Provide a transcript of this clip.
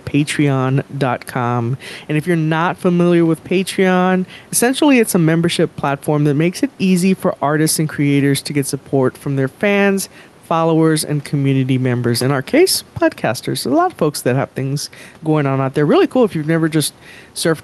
patreon.com. And if you're not familiar with Patreon, essentially it's a membership platform that makes it easy for artists and creators to get support from their fans, followers and community members. In our case, podcasters. There's a lot of folks that have things going on out there. Really cool if you've never just surfed